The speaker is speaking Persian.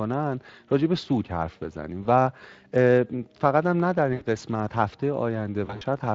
میکنن راجع به سوگ حرف بزنیم و فقط هم نه در این قسمت هفته آینده و شاید